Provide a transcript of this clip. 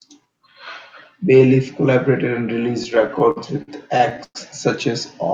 Bailiff collaborated and released records with acts such as